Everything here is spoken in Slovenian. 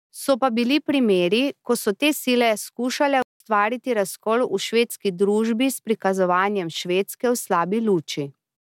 So pa bili primeri, ko so te sile skušale ustvariti razkol v švedski družbi s prikazovanjem Švedske v slabi luči.